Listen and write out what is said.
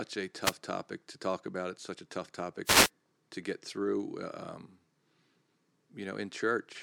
a tough topic to talk about. It's such a tough topic to get through. Uh, um, you know, in church,